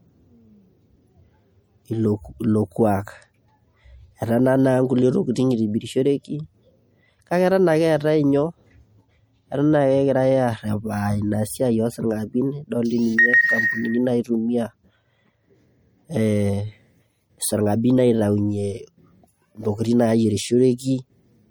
ilo kuak etaa naa inkulie tokiting' eitobirishoreki kakee eton akee eetae inyo eton ake egirai aar ina siai oo sarng'abin idol ake inksampunini naitumia isarng'abin aitayunyie ntokiting' naayierishoreki